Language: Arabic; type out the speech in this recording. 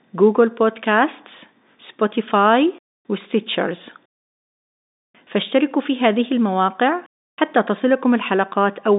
جوجل بودكاست، سبوتيفاي وستيتشرز فاشتركوا في هذه المواقع حتى تصلكم الحلقات